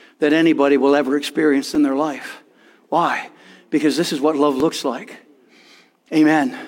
that anybody will ever experience in their life. Why? Because this is what love looks like. Amen.